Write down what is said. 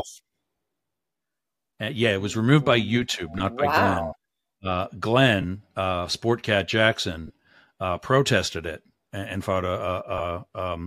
Uh, yeah, it was removed by YouTube, not by wow. Glenn. Uh, Glenn, uh, Sportcat Jackson, uh, protested it and, and filed a, a, a um,